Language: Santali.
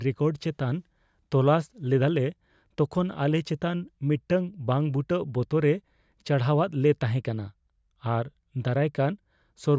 ᱨᱮᱠᱚᱨᱰ ᱪᱮᱛᱟᱱ ᱛᱚᱞᱟᱥ ᱞᱮᱫᱟᱞᱮ, ᱛᱚᱠᱷᱚᱱ ᱟᱞᱮ ᱪᱮᱛᱟᱱ ᱢᱤᱫᱴᱟᱝ ᱵᱟᱝᱼᱵᱩᱴᱟᱹ ᱵᱚᱛᱚᱨᱼᱮ ᱪᱟᱲᱦᱟᱣᱟᱫ ᱞᱮ ᱛᱟᱦᱮᱸ ᱠᱟᱱᱟ ᱟᱨ ᱫᱟᱨᱟᱭᱠᱟᱱ